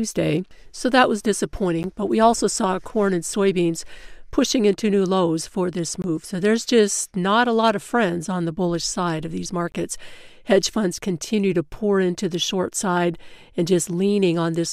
Tuesday. So that was disappointing. But we also saw corn and soybeans pushing into new lows for this move. So there's just not a lot of friends on the bullish side of these markets hedge funds continue to pour into the short side and just leaning on this